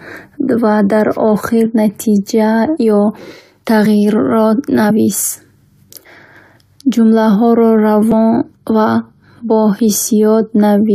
ва дар охир натиҷа ё тағйирро навис. Ҷумлаҳоро равон ва бо ҳиссиёт навис,